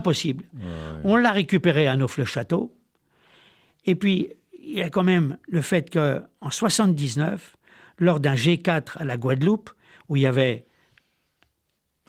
possible. On l'a récupéré à naufle château Et puis, il y a quand même le fait qu'en 79, lors d'un G4 à la Guadeloupe, où il y avait